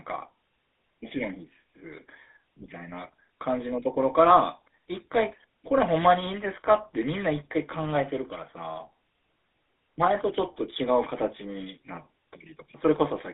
加。もちろん必須。みたいな感じのところから、一回、これほんまにいいんですかってみんな一回考えてるからさ、前とちょっと違う形になったりとか、それこそさっ